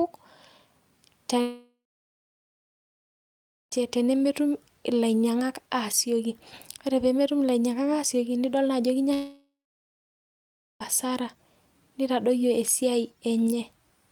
enche tenakata naa tenemetum ilainyang'ak aasioki Ore peemetum ilainyang'ak aasioki nidol naa ajo kinyiala asara nitadoyio esiai eneye